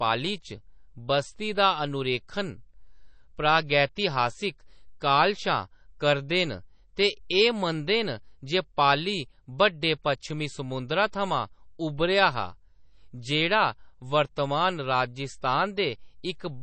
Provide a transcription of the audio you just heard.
पाली च बस्ती दा अनुरेखण प्रागैतिहासिक काल शा करदे न ते एह्‌‌ मनदे न जे पाली बड्डे पच्छमी समुंदरा थमां उब्भरेआ हा, जेह्‌‌ड़ा वर्तमान राजस्थान दे इक